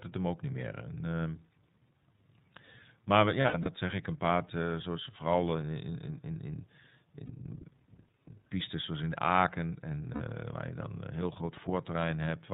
het hem ook niet meer. En, ehm, maar we, ja, dat zeg ik een paard, eh, zoals vooral in, in, in, in, in pistes zoals in Aken, en eh, waar je dan een heel groot voorterrein hebt, waar